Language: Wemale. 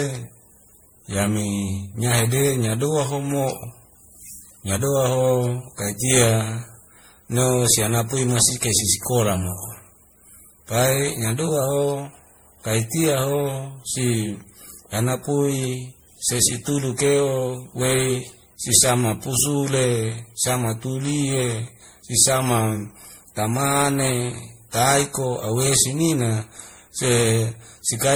yami nyahede nyadoa homo nyadoa ho kaitia no sianapui masike sisikola mo pae nyadoa o kaitia ho si yanapui seisi'utulu keo wei si sama pusu le sama tulie e sisama tamane taiko awese nina se sikai